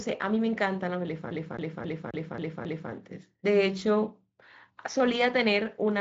sé, a mí me encantan los elefantes. De hecho... solía tener